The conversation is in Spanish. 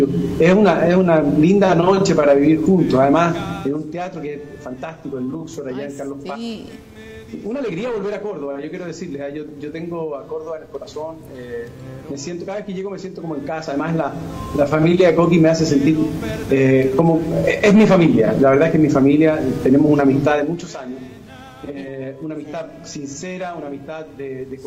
Es una, una linda noche para vivir juntos, además en un teatro que es fantástico, el Luxor, allá en Carlos Paz. Una alegría volver a Córdoba, yo quiero decirles, ah, yo, tengo a Córdoba en el corazón, eh, me siento, cada vez que llego me siento como en casa, además la, la familia de Coqui me hace sentir eh, como. Eh, es mi familia, la verdad es que es mi familia, tenemos una amistad de muchos años, eh, una amistad sincera, una amistad de,